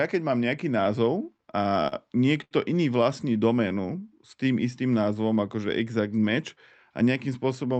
ja keď mám nejaký názov a niekto iný vlastní doménu s tým istým názvom akože exact match a nejakým spôsobom